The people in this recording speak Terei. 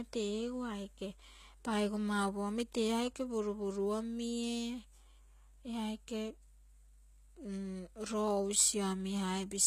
tee ego aike paigomma opo omi tee aike purupuru omie ee aike roge omi, ete